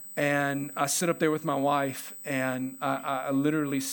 And I sit up there with my wife and I, I literally said